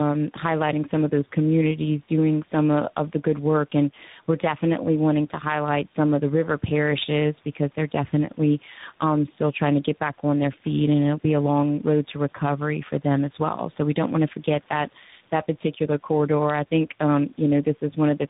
um, highlighting some of those communities doing some uh, of the good work. And we're definitely wanting to highlight some of the river parishes because they're definitely um, still trying to get back on their feet and it'll be a long road to recovery for them as well. So we don't want to forget that that particular corridor. I think, um, you know, this is one of the